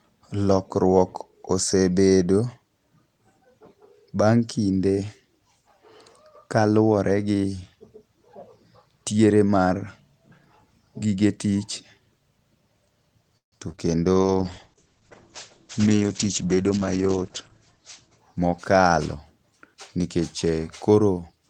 Lokruok osebedo bang' kinde kaluwore gi tiere mar gige tich tokendo miyo tich bedo mayot mokalo. Nikech koro